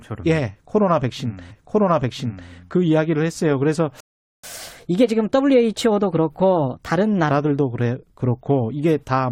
예, 코로나 백신 음. 그 이야기를 했어요. 그래서 이게 지금 WHO도 그렇고 다른 나라들도 그래 그렇고 이게 다